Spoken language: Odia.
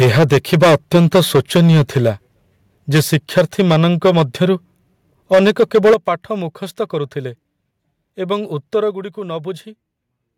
ଏହା ଦେଖିବା ଅତ୍ୟନ୍ତ ଶୋଚନୀୟ ଥିଲା ଯେ ଶିକ୍ଷାର୍ଥୀମାନଙ୍କ ମଧ୍ୟରୁ ଅନେକ କେବଳ ପାଠ ମୁଖସ୍ଥ କରୁଥିଲେ ଏବଂ ଉତ୍ତରଗୁଡ଼ିକୁ ନ ବୁଝି